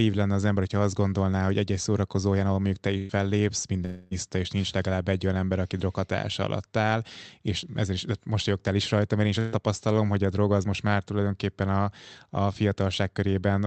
lenne az ember, hogyha azt gondolná, hogy egy-egy szórakozóján, ahol mondjuk te is fellépsz, mindenki tiszta, és nincs legalább egy olyan ember, aki droghatása alatt áll, és ezért is most el is rajta, mert én is azt tapasztalom, hogy a drog az most már tulajdonképpen a, a fiatalság körében